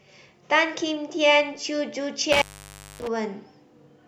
Tan Kim Tian Chew Joo Chiat Wen